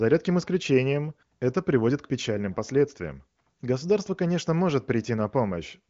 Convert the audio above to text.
редким исключением, это приводит к печальным последствиям. Государство, конечно, может прийти на помощь,